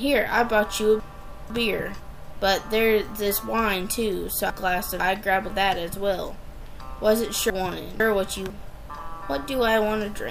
here, I bought you a beer. But there's this wine, too, so I grab a glass of that as well. Wasn't sure what you wanted. What do I want to drink?